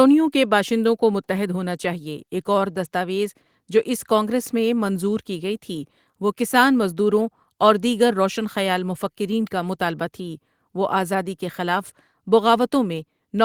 کالونیوں کے باشندوں کو متحد ہونا چاہئے ایک اور دستاویز جو اس کانگریس میں منظور کی گئی تھی وہ کسان مزدوروں اور دیگر روشن خیال مفکرین کا مطالبہ تھی وہ آزادی کے خلاف بغاوتوں میں